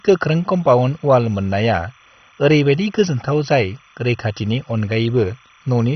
गोख्रों compound wall मोननाया ओरैबादि गोजोनथाव जाय रैखाथिनि अनगायैबो ननि